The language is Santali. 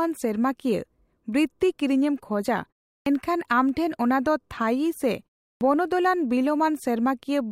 ᱥᱮᱨᱢᱟᱠᱤᱭᱟᱹ ᱵᱨᱤᱛᱛᱤ ᱠᱤᱨᱤᱧᱮᱢ ᱠᱷᱚᱡᱟ, ᱮᱱᱠᱷᱟᱱ ᱟᱢᱴᱷᱮᱱ ᱚᱱᱟᱫᱚ ᱛᱷᱟᱹᱭᱤ ᱥᱮ ᱵᱚᱱᱚᱫᱚᱞᱟᱱ ᱵᱤᱞᱚᱢᱟᱱ ᱥᱮᱨᱢᱟᱠᱤᱭᱟᱹ